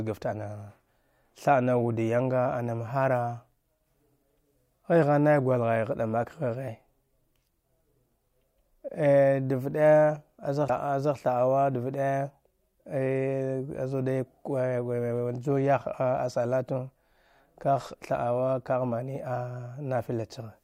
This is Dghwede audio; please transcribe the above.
gujgafte tha'anawa wude yan'nga anam hara ghe-ghe nay gwalghaya ghand'a mak ghe-ghei da v'd'ei azgh thaɗawa da v'dei azude “juwi yahh salatu kahh thuɗawa ka ghe manee naffala ceghe